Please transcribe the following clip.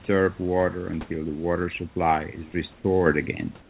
conserve water until the water supply is restored again.